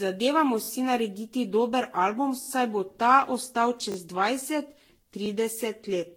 Prizadevamo si narediti dober album, saj bo ta ostal čez dvajset, trideset let.